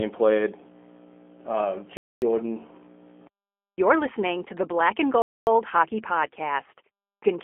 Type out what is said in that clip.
played. Uh, Jordan. You're listening to the Black and Gold Hockey Podcast. can